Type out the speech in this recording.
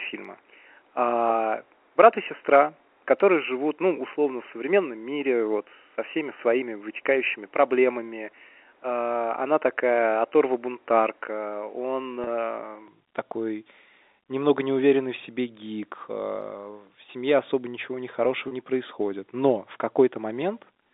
фильма? А, брат и сестра которые живут, ну, условно, в современном мире, вот, со всеми своими вытекающими проблемами. А, она такая оторва-бунтарка, он э, такой немного неуверенный в себе гик, э, в семье особо ничего нехорошего не происходит. Но в какой-то момент